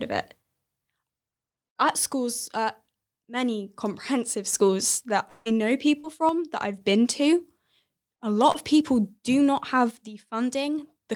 of it. At schools, uh, many comprehensive schools that know people from that I've been to, a lot of people do not have the funding, the correct